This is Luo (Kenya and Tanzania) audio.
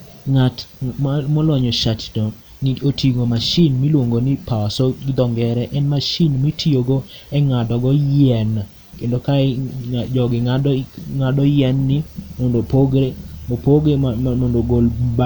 ng'at molonyo shati no otingo mashin miluongo ni powersaw gi dho ngere. En mashin mitiyo go e ngado go yien kendo kae jogi ngado yien ni mondo opoge mondo ogol